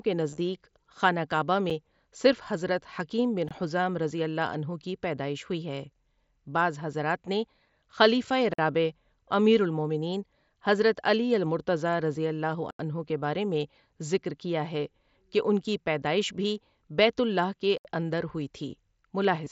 کے نزدیک خانہ کعبہ میں صرف حضرت حکیم بن حزام رضی اللہ عنہ کی پیدائش ہوئی ہے بعض حضرات نے خلیفہ رابع، امیر الموٴمنین حضرت علی المرتضیٰ رضی اللہ عنہ کے بارے میں ذکر کیا ہے کہ ان کی پیدائش بھی بیت اللہ کے اندر ہوئی تھی، ملاحظہ